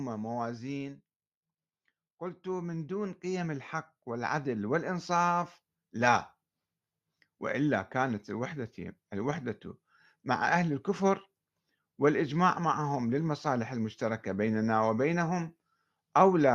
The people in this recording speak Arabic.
موازين قلت من دون قيم الحق والعدل والإنصاف لا وإلا كانت الوحدة الوحدة مع أهل الكفر والإجماع معهم للمصالح المشتركة بيننا وبينهم أولى